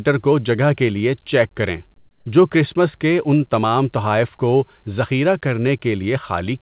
کو جگہ کے لیے چیک کریں، جو کرسمس کے ان تمام تحائف کو ذخیرہ کرنے کے لیے خالی